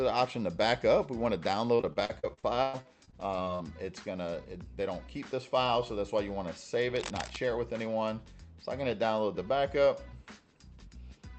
an option to backup. We want to download a backup file. Um, it's gonna, it, they don't keep this file, so that's why you want to save it, not share it with anyone. So I'm gonna download the backup